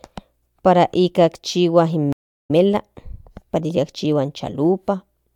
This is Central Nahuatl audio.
para ikan chihua in memela para ikan chihua in chalupas